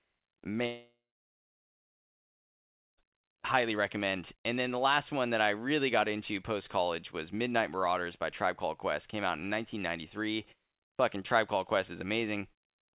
man, highly recommend. And then the last one that I really got into post college was Midnight Marauders by Tribe Called Quest. Came out in 1993. Fucking Tribe Called Quest is amazing.